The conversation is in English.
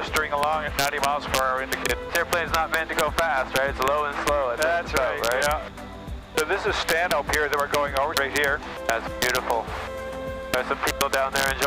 blistering along at 90 miles per hour indicated. This airplane's not meant to go fast, right? It's low and slow. That's right, right? Yeah. So this is Stanhope here that we're going over right here. That's beautiful. There's some people down there enjoying